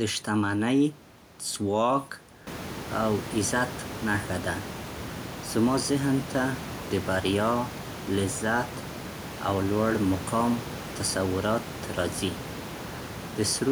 شتمنۍ، ځواک او عزت نښه ده. زما ذهن ته د بریا، لذت او لوړ مقام تصورات راځي. د سرو